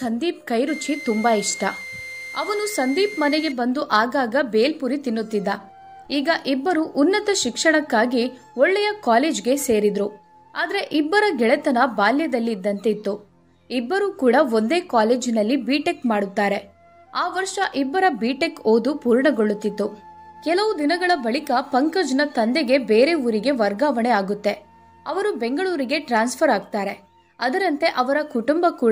ಸಂದೀಪ್ ಕೈರುಚಿ ತುಂಬಾ ಇಷ್ಟ ಅವನು ಸಂದೀಪ್ ಮನೆಗೆ ಬಂದು ಆಗಾಗ ಬೇಲ್ಪುರಿ ತಿನ್ನುತ್ತಿದ್ದ ಈಗ ಇಬ್ಬರು ಉನ್ನತ ಶಿಕ್ಷಣಕ್ಕಾಗಿ ಒಳ್ಳೆಯ ಕಾಲೇಜ್ಗೆ ಸೇರಿದ್ರು ಆದರೆ ಇಬ್ಬರ ಗೆಳೆತನ ಬಾಲ್ಯದಲ್ಲಿ ಇತ್ತು ಇಬ್ಬರೂ ಕೂಡ ಒಂದೇ ಕಾಲೇಜಿನಲ್ಲಿ ಬಿಟೆಕ್ ಮಾಡುತ್ತಾರೆ ಆ ವರ್ಷ ಇಬ್ಬರ ಬಿಟೆಕ್ ಓದು ಪೂರ್ಣಗೊಳ್ಳುತ್ತಿತ್ತು ಕೆಲವು ದಿನಗಳ ಬಳಿಕ ಪಂಕಜ್ನ ತಂದೆಗೆ ಬೇರೆ ಊರಿಗೆ ವರ್ಗಾವಣೆ ಆಗುತ್ತೆ ಅವರು ಬೆಂಗಳೂರಿಗೆ ಟ್ರಾನ್ಸ್ಫರ್ ಆಗ್ತಾರೆ ಅದರಂತೆ ಅವರ ಕುಟುಂಬ ಕೂಡ